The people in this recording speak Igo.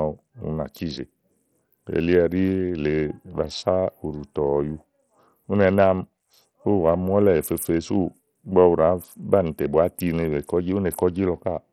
màawu, ú nàcízèe elí ɛɖí èle ba sá ùɖùtɔ ɔ̀yu. úni ɛnɛ́ àámi ówó wàá mu ɔ̀lɛ ìfefe súù ígbɔ bu ɖàá banìi bù wàá tini bèe fè èkɔ̀ jí úni èkɔ̀jì lɔ káà.